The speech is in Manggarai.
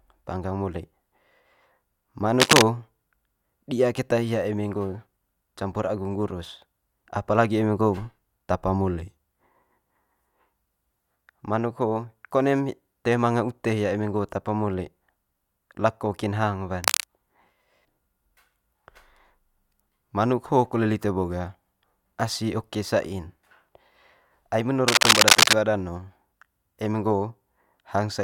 panggang mole. Manuk ho'o di'a keta hia eme nggo campur agu nggurus apalagi eme nggo tapa mole. Manuk ho konem toe manga ute hia eme nggo tapa mole lako kin hang wa'n. Manuk ho kole lite bo ga asi oke sa'in ai menurut tombo data tua danong eme nggo hang sai